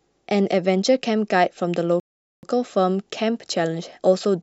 an adventure camp guide from the local firm Camp Challenge also